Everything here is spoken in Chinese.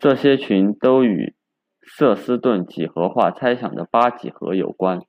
这些群都与瑟斯顿几何化猜想的八几何有关。